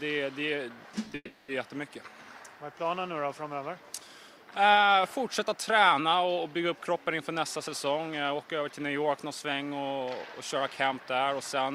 det, det, det ju jättemycket. Vad är planen nu då framöver? Eh, fortsätta träna och bygga upp kroppen inför nästa säsong. Eh, åka över till New York någon sväng och, och köra camp där och sen